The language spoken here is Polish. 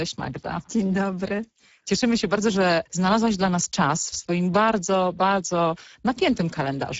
Cześć Magda. Dzień dobry. Cieszymy się bardzo, że znalazłaś dla nas czas w swoim bardzo, bardzo napiętym kalendarzu